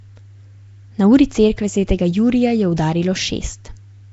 Na uri cerkve svetega Jurija je udarilo šest.